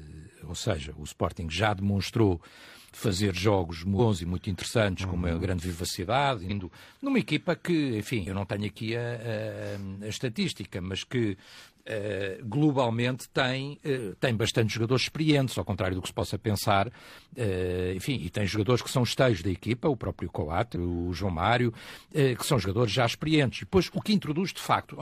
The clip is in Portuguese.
ou seja, o Sporting já demonstrou fazer jogos muito bons e muito interessantes, uhum. com uma uhum. grande vivacidade, introduzindo numa equipa que, enfim, eu não tenho aqui a, a, a estatística, mas que Uh, globalmente tem, uh, tem bastante jogadores experientes, ao contrário do que se possa pensar. Uh, enfim, e tem jogadores que são esteios da equipa, o próprio Coates, o João Mário, que são jogadores já experientes. E depois o que introduz de facto, ou